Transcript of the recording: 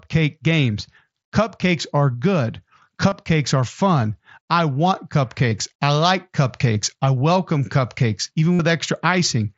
cupcake games. Cupcakes are good, Cupcakes are fun. I want cupcakes. I like cupcakes. I welcome cupcakes, even with extra icing.